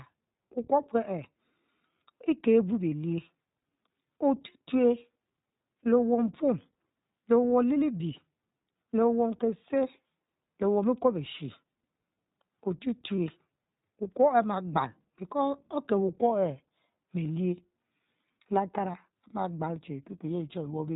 wukuo abue e kie bu bie lie otutue le owom mpuom le owom le libie le owom kese le owom kuobes otutue wokuo e' ama gbal be oke wukuo e belie le kara ama gbal ke ache your